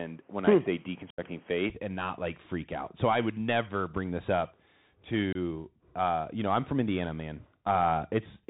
when I hmm. say deconstructing faith and not like freak out. So I would never bring this up to uh, you know I'm from Indiana, man. Uh, it's